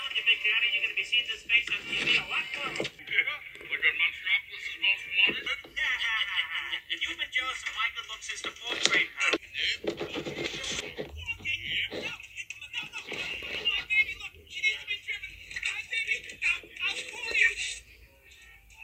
Daddy, you're going to be seeing this face on TV a lot more. Yeah, look at Monstropolis' most wanted. If You've been jealous of my good looks since the fourth grade, huh?